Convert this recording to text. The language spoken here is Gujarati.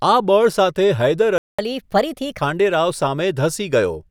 આ બળ સાથે હૈદર અલી ફરીથી ખાંડે રાવ સામે ધસી ગયો.